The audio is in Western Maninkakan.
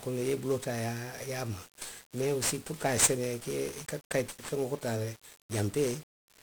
kono, i ye i buloo taa i ye a, i ye a maa mee osii puru ko a ye seneyaa i ka i, ika i kayiti, ifenkoo, janpee,